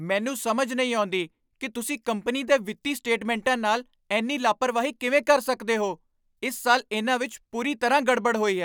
ਮੈਨੂੰ ਸਮਝ ਨਹੀਂ ਆਉਂਦੀ ਕਿ ਤੁਸੀਂ ਕੰਪਨੀ ਦੇ ਵਿੱਤੀ ਸਟੇਟਮੈਂਟਾਂ ਨਾਲ ਇੰਨੀ ਲਾਪਰਵਾਹੀ ਕਿਵੇਂ ਕਰ ਸਕਦੇ ਹੋ। ਇਸ ਸਾਲ ਇਹਨਾਂ ਵਿੱਚ ਪੂਰੀ ਤਰ੍ਹਾਂ ਗੜਬੜ ਹੋਈ